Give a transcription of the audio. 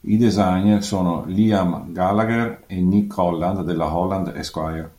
I designer sono Liam Gallagher e Nick Holland della Holland Esquire.